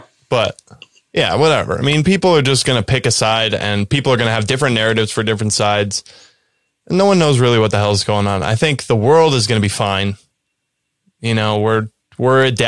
but yeah, whatever. I mean, people are just going to pick a side and people are going to have different narratives for different sides. no one knows really what the hell is going on. I think the world is going to be fine. You know, we're we're